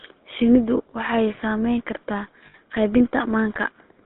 Shinnidu waxay saamayn kartaa qaybinta manka.